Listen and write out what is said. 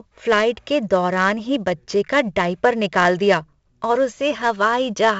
flight के दौरान ही बच्चे का डायपर निकाल दिया और उसे हवाईजहाज